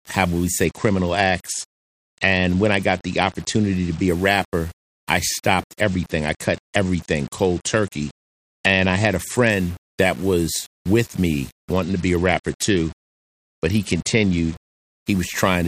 how would we say, criminal acts. And when I got the opportunity to be a rapper, I stopped everything. I cut everything cold turkey. And I had a friend that was with me wanting to be a rapper too, but he continued. He was trying to